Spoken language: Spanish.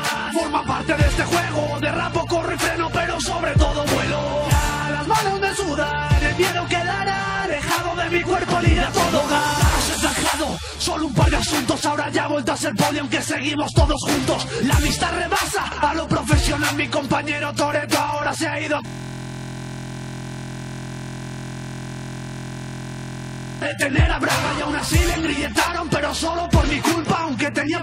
Forma parte de este juego, derrapo, corre y freno, pero sobre todo vuelo. Las manos me sudan, el miedo que de mi cuerpo el todo gas solo un par de asuntos Ahora ya vueltas el podio aunque seguimos todos juntos La amistad rebasa a lo profesional Mi compañero Toreto ahora se ha ido a detener a Braga Y aún así le engrilletaron pero solo por mi culpa Aunque tenía